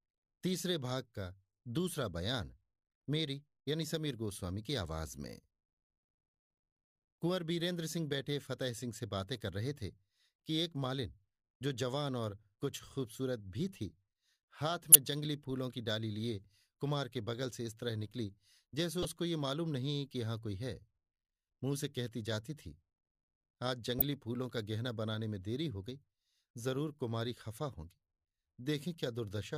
तीसरे भाग का दूसरा बयान मेरी यानी समीर गोस्वामी की आवाज में कुंवर बीरेंद्र सिंह बैठे फतेह सिंह से बातें कर रहे थे कि एक मालिन जो जवान और कुछ खूबसूरत भी थी हाथ में जंगली फूलों की डाली लिए कुमार के बगल से इस तरह निकली जैसे उसको ये मालूम नहीं कि यहां कोई है मुंह से कहती जाती थी आज जंगली फूलों का गहना बनाने में देरी हो गई जरूर कुमारी खफा होंगी देखें क्या दुर्दशा